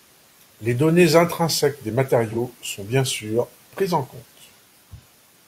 Les données intrinsèques des matériaux sont bien sur prises en compte.